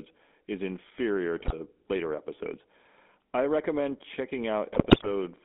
is inferior to later episodes. I recommend checking out episode